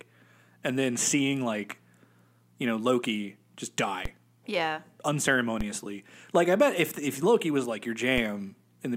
and then seeing like you know, Loki just die. Yeah. Unceremoniously. Like I bet if if Loki was like your jam in the